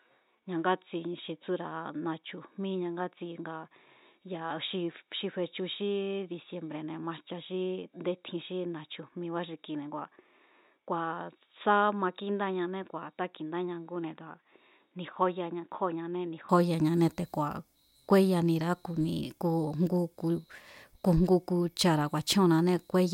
ñangátsi xi tsúra̱ na̱chu̱jmí ñangátsi nga ya- xi fechu xí diciembre̱ne̱ majcha xí ndé tjin xí na̱chu̱ jmibá xi kine̱ ngua̱, kua̱ sá ámakíndáñane kua̱ táki̱ndáña ngúne̱ te̱ku̱a̱ ni̱jóyaña kjóo̱ñané ni̱jóyañané te̱ku̱a̱ kúéyanira̱á ku̱ jngu ku̱, ku̱ jngu kuchara̱ ku̱a̱chjóo̱nnane